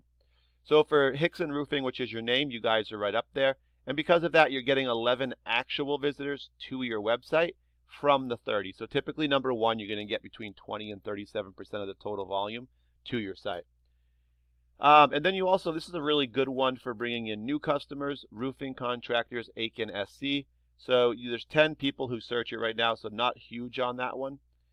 So for Hixon Roofing, which is your name, you guys are right up there. And because of that, you're getting 11 actual visitors to your website from the 30. So typically number one, you're going to get between 20 and 37% of the total volume to your site. Um, and then you also, this is a really good one for bringing in new customers, roofing contractors, Aiken SC. So there's 10 people who search it right now, so not huge on that one.